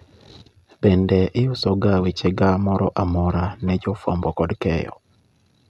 Bende iuso wechega moro amora ne jo fwambo kod keyo